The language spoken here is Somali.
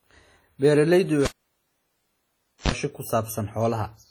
Beeralaydu waxbarasho ku saabsan xoolaha.